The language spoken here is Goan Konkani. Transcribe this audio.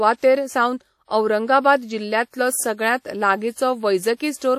सुवातेर सावन औरंगाबाद जिल्ल्यातलो सगळ्यांत लागींचो वैजकी स्टोर